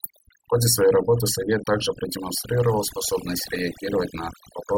В ходе своей работы Совет также продемонстрировал способность реагировать на вопросы,